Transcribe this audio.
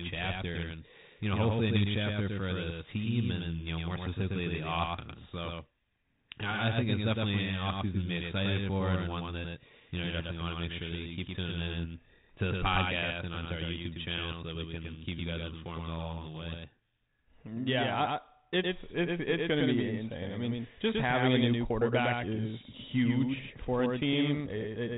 new chapter, and you know, hopefully a new chapter for this team, and you know, more specifically the offense. So I think it's definitely an offseason to be excited for and one that, you know, you definitely want to make sure that you keep tuning in to this podcast and onto our YouTube channel so that we can keep you guys informed all along the way. Yeah, I, it's it's it's going to be insane. I mean, just having a new quarterback is huge for a team. It, it